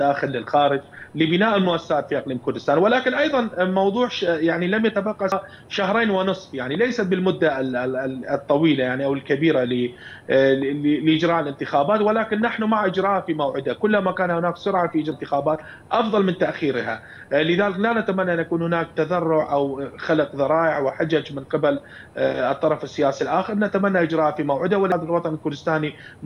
للداخل للخارج لبناء المؤسسات في اقليم كردستان، ولكن ايضا موضوع يعني لم يتبقى سوى شهرين ونصف يعني ليست بالمده الطويله يعني او الكبيره لاجراء الانتخابات ولكن نحن مع اجراءها في موعدها، كلما كان هناك سرعه في اجراء الانتخابات افضل من تاخيرها، آه، لذلك لا نتمنى ان يكون هناك تذرع او خلق ذرائع وحجج من قبل آه، الطرف السياسي الآخر نتمنى إجراء في موعده والاتحاد الوطني الكردستاني